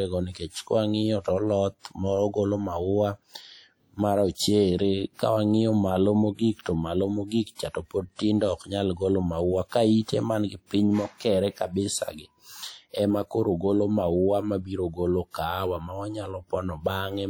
nikech ka wang'iyo to oloth ma ogolo mauwa marochere kawang'iyo malo mogik to malo mogik cha to pod tindo maok nyal golo mauwa. Kaite man gi piny mokere kabisagi ema koro golo mauwa mabiro golo kahawa mawanyalo pono bang'e